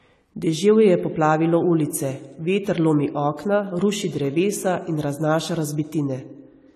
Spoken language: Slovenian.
Deževje je poplavilo ulice, veter lomi okna, ruši drevesa in raznaša razbitine.